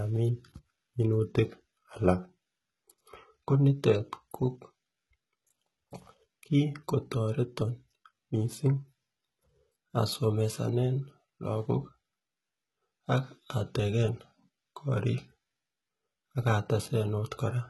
amin minutik alak ko nitet ko kikotoreton missing asomesane. Lokok ak ateken Korik ak ateset okot koraa